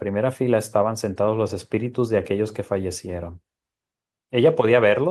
primera fila estaban sentados los espíritus de aquellos que fallecieron. ¿Ella podía verlos?